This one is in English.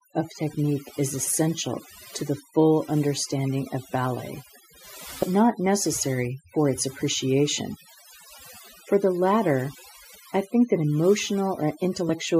of technique is essential to the full understanding of ballet, but not necessary for its appreciation. For the latter, I think that emotional or intellectual